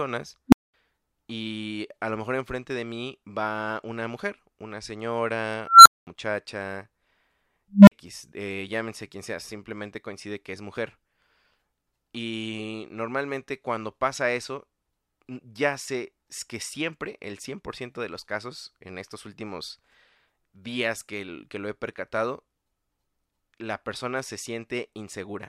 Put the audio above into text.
personas y a lo mejor enfrente de mí va una mujer, una señora, muchacha, X, eh, llámense quien sea, simplemente coincide que es mujer. Y normalmente cuando pasa eso, ya sé es que siempre, el 100% de los casos, en estos últimos días que, que lo he percatado, la persona se siente insegura.